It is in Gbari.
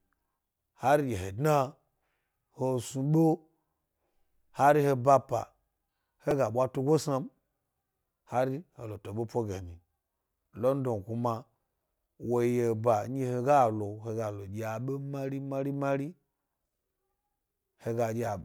hari gi he dna he snu be hari he ba pa he ga bwa tugo tsna mi hari gi la popo ge london kuma woyi eba nɗye he ga lo he ga lo dye abe marimari-mari hhe ga